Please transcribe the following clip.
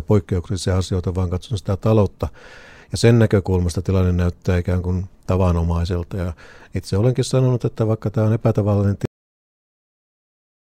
poikkeuksellisia asioita, vaan katson sitä taloutta ja sen näkökulmasta tilanne näyttää ikään kuin tavanomaiselta. Ja itse olenkin sanonut, että vaikka tämä on epätavallinen